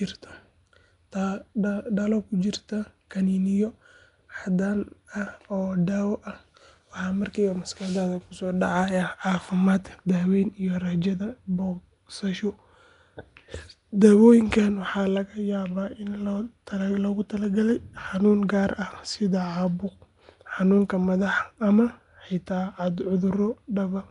ku jirto kaniiniyo caddaan ah oo daawo ah, waxa markiiba maskaxdaada ku soo dhacaya caafimaad, daawayn iyo rajada bogsasho. Daawooyinkan waxaa laga yaabaa in loogu talagalay xanuun gaar ah sida caabuq, xanuunka madax, ama xitaa cudurro